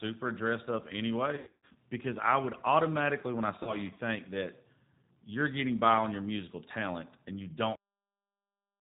super dressed up anyway, because I would automatically, when I saw you, think that you're getting by on your musical talent and you don't appearance.